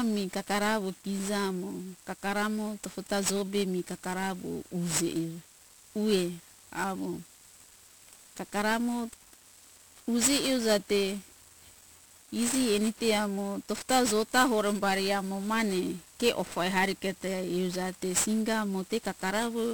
ami kakara awo kiza amo kakara amo tofota jo be mi kakara awo uje eu uwe awo kakara amo uje euja te iji enite amo tofota jo ta horombari amo mane ke ofai hariketo ai iuja te singa amo te kakara awo